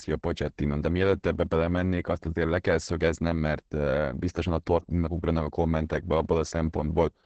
Pochettinon, de mielőtt ebbe belemennék, azt azért le kell szögeznem, mert biztosan a tortnak ugranak a kommentekbe abból a szempontból,